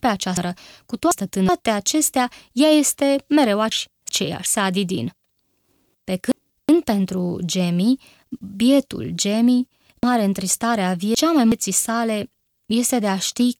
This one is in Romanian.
pe această tânără. Cu toate acestea, ea este mereu aceeași, Sadidin. Pe când pentru Jamie, Bietul Jamie, cea mai mare întristare a vieții sale este de a ști